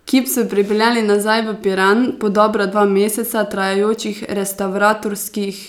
Kip so pripeljali nazaj v Piran po dobra dva meseca trajajočih restavratorskih